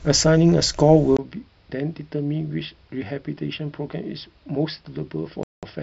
assigning a score will be then determine which rehabilitation programme is most suitable for